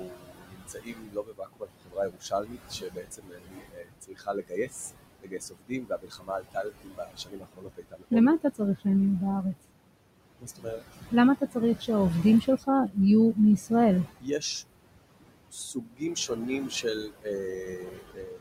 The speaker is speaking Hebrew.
אנחנו נמצאים לא בוואקום, אנחנו חברה ירושלמית שבעצם אה, אה, צריכה לגייס, לגייס עובדים, והמלחמה על טאלנטים בשנים האחרונות הייתה מאוד... למה אתה צריך שהם יהיו בארץ? מה זאת אומרת? למה אתה צריך שהעובדים שלך יהיו מישראל? יש סוגים שונים של אה, אה,